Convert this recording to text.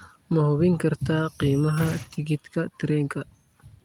ma hubin kartaa qiimaha tigidhka tareenka